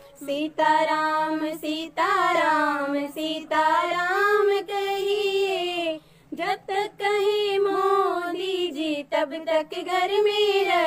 सीताराम सीताराम सीताराम कहिए जब तक कहीं मोदी जी तब तक घर में